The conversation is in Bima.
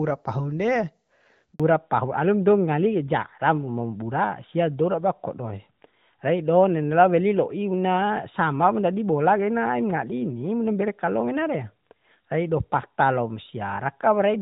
bura pahun de bura bahu alum dou ngali ke jarang ma bura sia dou rabakodo sih rai don na lao weli loi ku na samap ndadi bola kaina aim ngadi ni bune mbere kalo mena re rai do pata lom sia rakap rai